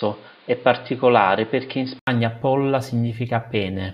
e particolare perché in Spagna "polla" significa pene.